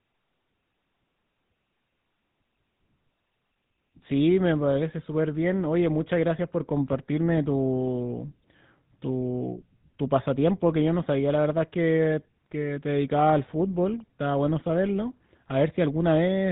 Sí, me parece súper bien. Oye, muchas gracias por compartirme tu, tu, tu pasatiempo, que yo no sabía, la verdad es que, que te dedicabas al fútbol. Está bueno saberlo. A ver si alguna vez